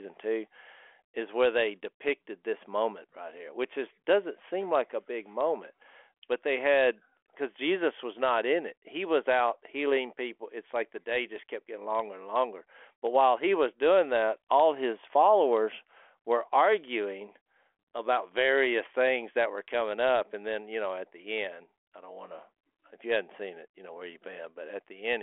two is where they depicted this moment right here, which is doesn't seem like a big moment, but they had because Jesus was not in it. He was out healing people. It's like the day just kept getting longer and longer. But while he was doing that, all his followers were arguing about various things that were coming up. And then, you know, at the end, I don't want to, if you hadn't seen it, you know, where you have been, but at the end,